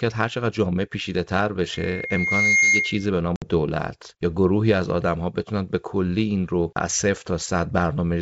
کرد هر چقدر جامعه پیشیده تر بشه امکان اینکه یه چیزی به نام دولت یا گروهی از آدم ها بتونن به کلی این رو از صفر تا صد برنامه